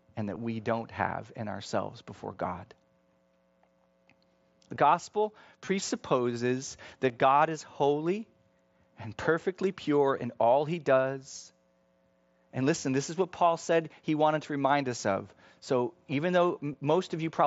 and that we don't have in ourselves before God. The gospel presupposes that God is holy and perfectly pure in all he does. And listen, this is what Paul said he wanted to remind us of. So even though most of you probably